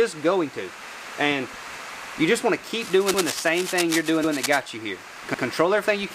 just going to. And you just want to keep doing the same thing you're doing that got you here. Control everything you